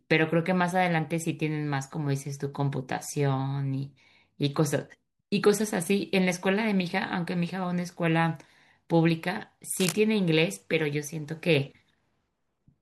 pero creo que más adelante sí tienen más, como dices tu computación y, y cosas, y cosas así. En la escuela de mi hija, aunque mi hija va a una escuela pública, sí tiene inglés, pero yo siento que,